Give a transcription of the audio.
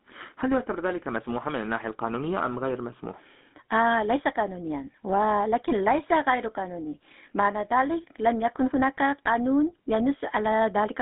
هل يعتبر ذلك مسموحا من الناحية القانونية أم غير مسموح؟ آه ليس قانونيا ولكن ليس غير قانوني معنى ذلك لم يكن هناك قانون ينص على ذلك